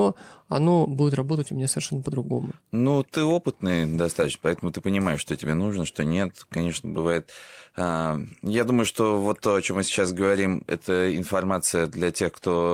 оно будет работать у меня совершенно по-другому. Ну, ты опытный достаточно, поэтому ты понимаешь, что тебе нужно, что нет. Конечно, бывает... А, я думаю, что вот то, о чем мы сейчас говорим, это информация для тех, кто